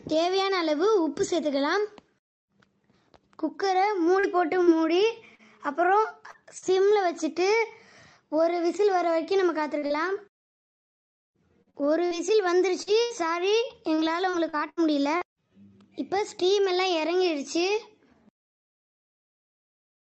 தேவையான அளவு உப்பு சேர்த்துக்கலாம் குக்கரை மூடி போட்டு மூடி அப்புறம் சிம்மில் வச்சுட்டு ஒரு விசில் வர வரைக்கும் நம்ம காத்திருக்கலாம் ஒரு விசில் வந்துருச்சு சாரி எங்களால் உங்களுக்கு காட்ட முடியல இப்போ ஸ்டீம் எல்லாம் இறங்கிடுச்சு